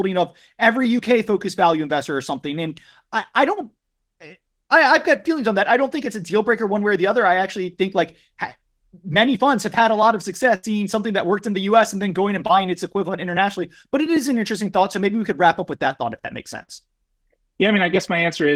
holding of every UK focused value investor or something? And I, I don't. I, I've got feelings on that. I don't think it's a deal breaker one way or the other. I actually think like many funds have had a lot of success seeing something that worked in the US and then going and buying its equivalent internationally. But it is an interesting thought. So maybe we could wrap up with that thought if that makes sense. Yeah, I mean, I guess my answer